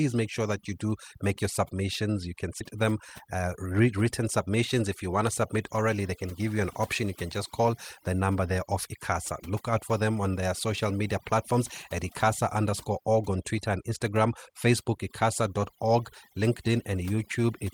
make sure that you do make your submissions. You can submit them, uh, written submissions. If you want to submit orally, they can give you an option. You can just call the number there of ICASA. Look out for them on their social media platforms at ICASA underscore org on Twitter and Instagram, Facebook ICASA.org, LinkedIn and YouTube. It's